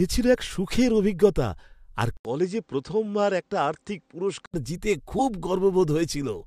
ছিল এক সুখের অভিজ্ঞতা, আর কলেজে প্রথমবার একটা আর্থিক পুরস্কার জিতে খুব গর্ববোধ হয়েছিল।